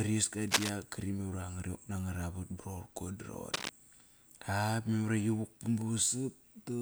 riska da iak kri memar ingri wok na ngaravat ba roqorko da roqori. A ba memar ive yi vukpam ba vasat da